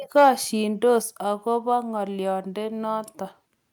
makikosiondos akobo ng'olionde noto